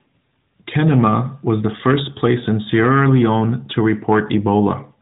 Kenema was the first place in Sierra Leone to report Ebola.